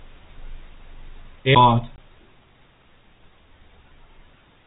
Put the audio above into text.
Er Court.